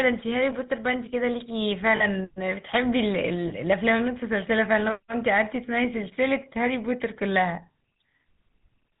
ده انتي هاري بوتر بقى انتي كده ليكي فعلا بتحبي ال ال الافلام المتسلسله فعلا لو انتي قعدتي تسمعي سلسله هاري بوتر كلها